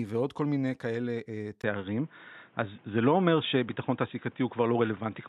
ועוד כל מיני כאלה תארים אז זה לא אומר שביטחון תעסיקתי הוא כבר לא רלוונטי